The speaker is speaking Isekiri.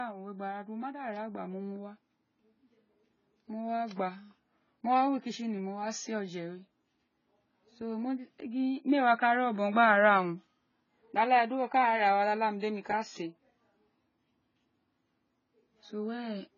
ra unrn wé wa wó ma da ra gba wa mó wa gba wo wa wo mó wa se oje we éè wa re obon gba ka ra umn dí okre dí wo ka ra ra wa dí ola mì ka se were